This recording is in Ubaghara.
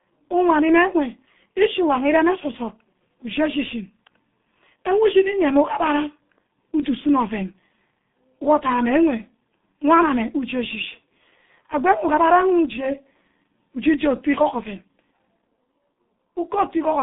uwani meh uwen ichi uwang ireme meh keh sesom ujeshishi ushinime ugurame ujesuno ouen wor uthai meh ewe wannama uje echashe agi war ugurama ije uje je otu igork oven ugot ugork